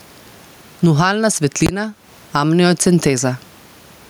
Nuhalna svetlina, amniocenteza.